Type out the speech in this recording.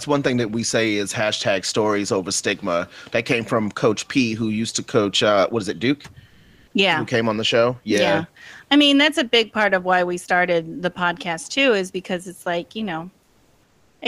one thing that we say is hashtag stories over stigma. That came from Coach P, who used to coach, uh, what is it, Duke? Yeah. Who came on the show. Yeah. yeah. I mean, that's a big part of why we started the podcast too, is because it's like, you know,